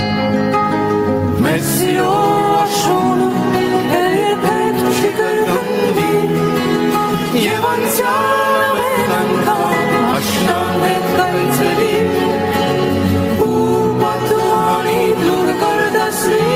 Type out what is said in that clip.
մեզ սիրո աշունը երբեք չի կրկնվի եւ անցյալ ամեն անգամ աշնան հետ կայցելի